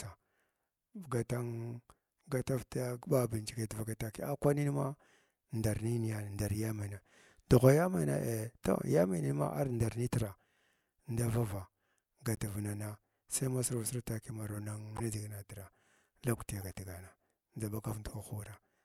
gaten gatar ɓa binchike tvakai takiya a kwaninma ndar nina ndar ya menya dughva ya menye eh toh ya menyinma ar ndar nitra takiya haraw nin nidiʒinatr kakwti agatgana ndʒa ɓagav ndukwah wuraa